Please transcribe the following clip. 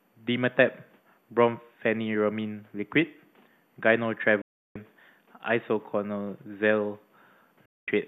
Dimetapp Brompheniramine Liquid Gyno Travogen Isoconazole Nitrate